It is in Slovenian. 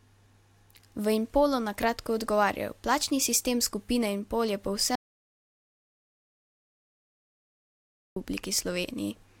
V Impolu na kratko odgovarjajo: "Plačni sistem skupine Impol je povsem Republiki Sloveniji.